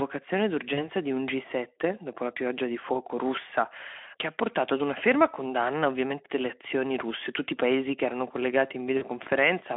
convocazione d'urgenza di un G7, dopo la pioggia di fuoco russa che ha portato ad una ferma condanna ovviamente delle azioni russe. Tutti i paesi che erano collegati in videoconferenza